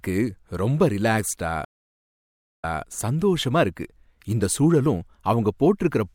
எனக்கு ரொம்ப ரிலாக்ஸ்டா சந்தோஷமா இருக்கு, இந்த சூழலும் அவங்க போட்டிருக்கிற